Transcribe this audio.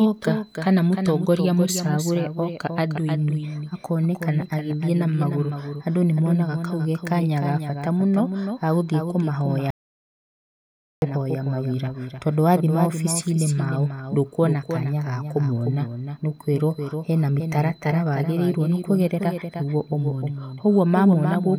gĩtonga kana mũtongoria mũcagũre oka andũinĩ, akonekana agĩthiĩ na magũrũ, andũ nĩ monaga kau ge kanya ga bata mũno ga gũthiĩ kũmahoya kũhoya mawĩra, tondũ wa thiĩ mawobicinĩ mao, ndũkuona kanya ga kũmona. Ũkwĩrwo hena mĩtaratara wagĩrĩirwo nĩkũgerera nĩguo ũmone. Kuoguo mamona gũkũ